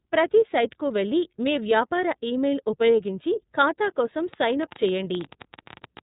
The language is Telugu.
ప్రతి సైట్కు వెళ్లి మీ వ్యాపార ఇమెయిల్ ఉపయోగించి ఖాతా కోసం సైన్ అప్ చేయండి.